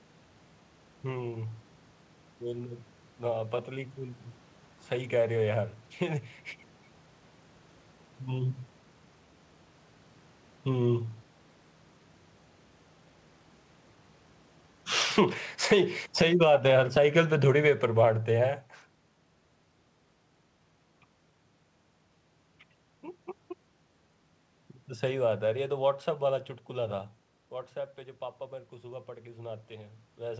हम्म, बोल में ना पतली कूल सही कह रहे हो यार हम्म हम्म, सही सही बात है यार साइकिल पे थोड़ी पेपर बांटते हैं तो सही बात है अरे ये तो व्हाट्सएप वाला चुटकुला था व्हाट्सएप पे जो पापा मेरे को सुबह पढ़ के सुनाते हैं वैसा